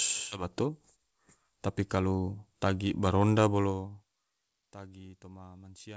kos bato. tapi kalu tagi baronda bolo tagi toma mansia